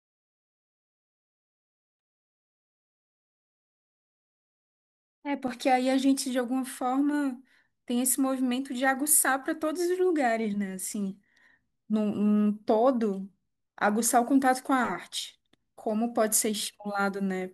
É, porque aí a gente, de alguma forma, tem esse movimento de aguçar para todos os lugares, né? Assim. num, num todo, aguçar o contato com a arte. Como pode ser estimulado, né?